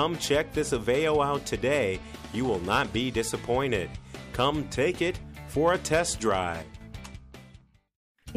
Come check this Aveo out today. You will not be disappointed. Come take it for a test drive.